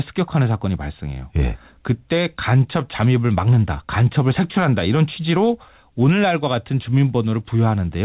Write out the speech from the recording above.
습격하는 사건이 발생해요. 예. 그때 간첩 잠입을 막는다, 간첩을 색출한다 이런 취지로 오늘날과 같은 주민번호를 부여하는데요.